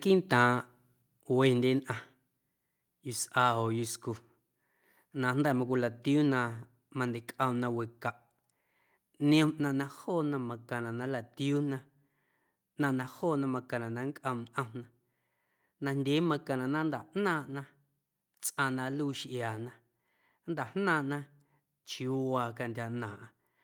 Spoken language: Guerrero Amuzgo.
Naquiiꞌntaaⁿꞌ wendye nnꞌaⁿ yusꞌa oo yuscu na jnda̱ macwilatiuu na ñecꞌom na wecaꞌ niom ꞌnaⁿ na joona macaⁿnaꞌ na nlatiuuna ꞌnaⁿ na joona macaⁿnaꞌ na nncꞌoomꞌ nꞌomna najndyee macaⁿnaꞌ na nntaꞌnaaⁿꞌna tsꞌaⁿ na nluii xꞌiaana nntajnaaⁿꞌna chiuuwaa cantyja ꞌnaaⁿꞌaⁿ